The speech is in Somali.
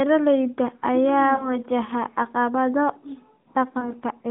Beeralayda ayaa wajahaya caqabado dhanka